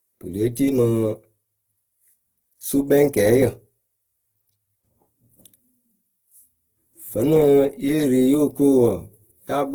pɨ lée tie mɨ sukpɛŋkɛɛyǝ Vǝ́nɨŋ ye re yo ko wɔɔ, ya